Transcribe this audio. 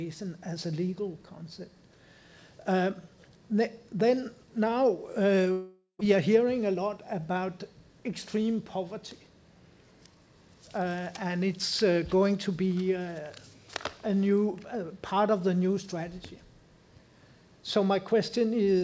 as a legal concept. Uh, then now uh, are hearing a lot about extreme poverty. Uh, and it's uh, going to be uh, a new part of the new strategy. So my question is,